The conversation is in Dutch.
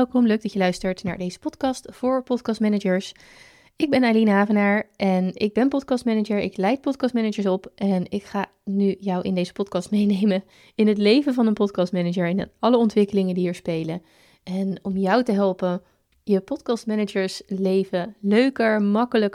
welkom. Leuk dat je luistert naar deze podcast voor podcastmanagers. Ik ben Aileen Havenaar en ik ben podcastmanager. Ik leid podcastmanagers op en ik ga nu jou in deze podcast meenemen in het leven van een podcastmanager en alle ontwikkelingen die hier spelen. En om jou te helpen je podcastmanagers leven leuker, makkelijker,